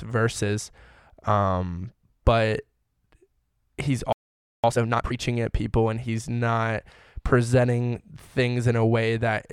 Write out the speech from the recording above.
verses. Um, but he's also not preaching at people, and he's not presenting things in a way that